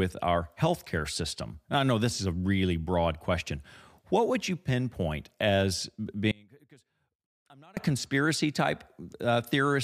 our healthcare system, I know this is a really broad question. What would you pinpoint as being because I'm not a conspiracy type uh, theorist